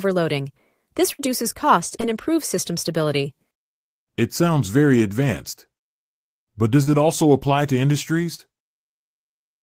overloading. This reduces costs and improves system stability. It sounds very advanced. But does it also apply to industries?